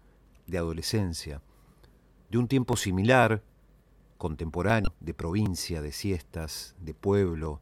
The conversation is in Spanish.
de adolescencia, de un tiempo similar, contemporáneo, de provincia, de siestas, de pueblo,